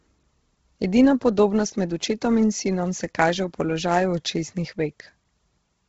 Edina podobnost med očetom in sinom se kaže v položaju očesnih vek.